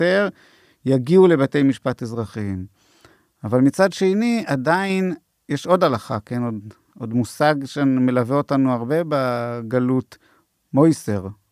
יגיעו לבתי משפט אזרחיים. אבל מצד שני, עדיין יש עוד הלכה, כן? עוד, עוד מושג שמלווה אותנו הרבה בגלות, מויסר.